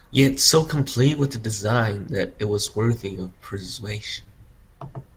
Yet, so complete was the design that it was worthy of preservation.